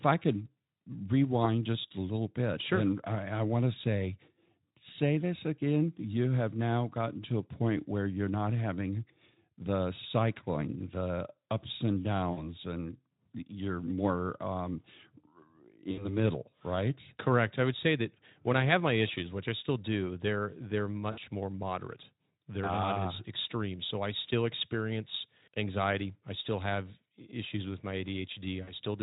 I could rewind just a little bit, sure. And I, I want to say, say this again. You have now gotten to a point where you're not having the cycling, the ups and downs, and you're more um, in middle, right? Correct. I would say that when I have my issues, which I still do, they're they're much more moderate. They're not ah. as extreme. So I still experience anxiety. I still have issues with my ADHD. still do